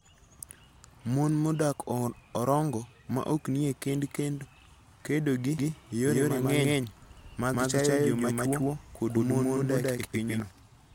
Mon modak Orongo ma ok nie kend kedo gi yore mang'eny mag chayo joma chwo kod mon modak e pinyno.